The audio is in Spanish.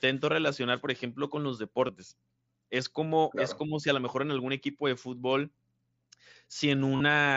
intento relacionar, por ejemplo, con los deportes. Es como, es como si a lo mejor en algún equipo de fútbol, si en una,